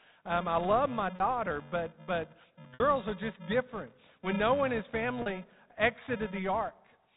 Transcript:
Um, I love my daughter, but, but girls are just different. When Noah and his family exited the ark,